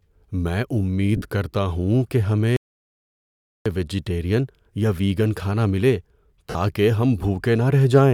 میں امید کرتا ہوں کہ ہمیں میں ویجٹیرین یا ویگن کھانہ ملے تاکہ ہم بھوکے نہ رہ جائیں۔